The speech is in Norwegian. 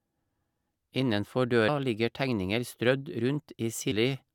Innenfor døra ligger tegninger strødd rundt i sirlig